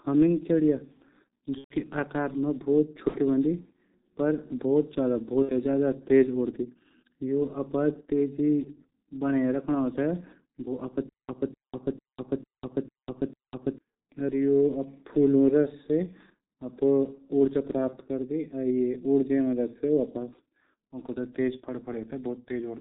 हुमिंगचिडिया आकार मा बहुत छुट्टी हूदी बहुत ही ज्यादा तेज उडदी यू अपड तेजी बणया रखणू थै। ऊ अपड ई फूलों रस से अपडी ऊर्जा प्राप्त करदो छन। और ये. ऊर्जा वजह से तेज फड़फड़ादन छन।